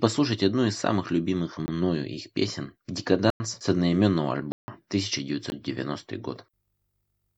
послушать одну из самых любимых мною их песен «Декаданс» с одноименного альбома 1990 год.